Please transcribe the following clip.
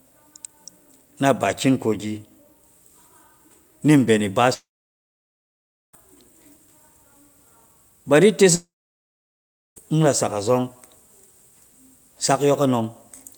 na bakin-kogi, ni mbem ibaas Ba di tes in rasak azɔng, sak yɔkɔnɔng in